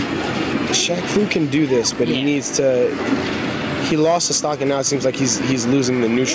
Shaq Fu can do this, but yeah. he needs to. He lost the stock, and now it seems like he's he's losing the neutral